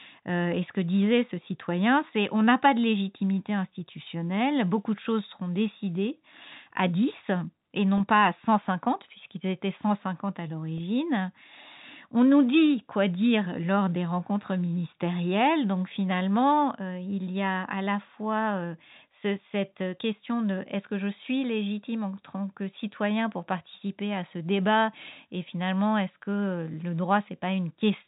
et ce que disait ce citoyen, c'est on n'a pas de légitimité institutionnelle, beaucoup de choses seront décidées à 10 et non pas à 150, puisqu'ils étaient 150 à l'origine. On nous dit quoi dire lors des rencontres ministérielles, donc finalement, euh, il y a à la fois euh, cette question de est-ce que je suis légitime en tant que citoyen pour participer à ce débat, et finalement, est-ce que le droit, c'est pas une question